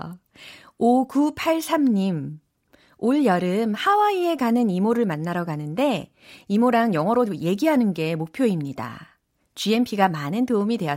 5983님, 올 여름 하와이에 가는 이모를 만나러 가는데 이모랑 영어로 얘기하는 게 목표입니다. GMP가 많은 도움이